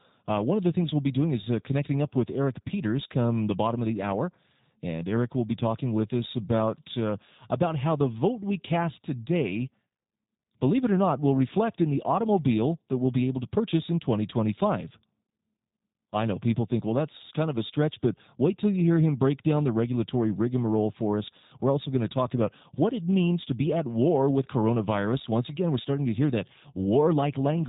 Uh, one of the things we'll be doing is uh, connecting up with Eric Peters come the bottom of the hour. And Eric will be talking with us about, uh, about how the vote we cast today, believe it or not, will reflect in the automobile that we'll be able to purchase in 2025. I know people think, well, that's kind of a stretch, but wait till you hear him break down the regulatory rigmarole for us. We're also going to talk about what it means to be at war with coronavirus. Once again, we're starting to hear that warlike language